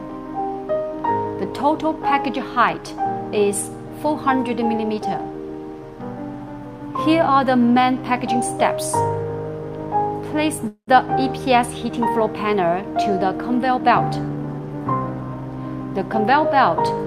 The total package height is 400 mm. Here are the main packaging steps. Place the EPS heating flow panel to the conveyor belt. The conveyor belt